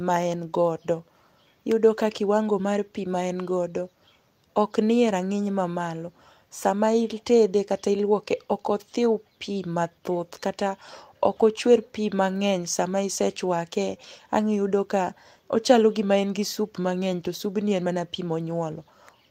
maengodo iyudo ka kiwango mar pi ma engodo ok ni e rang'iny mamalo. Sama itede, kata ilwuoke ok othiw pi mathoth. Kata ok ochwer pi mang'eny. Sama isechwake, ang' iyudo ka ochalo gima en gi soup mang'eny to soup ni en mana pi monyuolo.